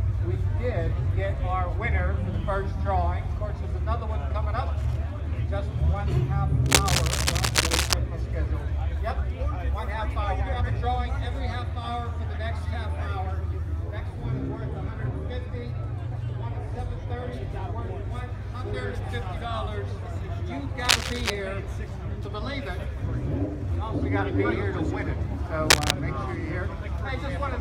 we did get our winner for the first drawing. Of course, there's another one coming up. Just one half hour. Well, better check my schedule. Yep, one half hour. We have a drawing every half hour for the next half hour. The next one is worth 150. One at 730 is worth $150. You've got to be here to believe it. You also got to be here to win it. So. Uh, I just want to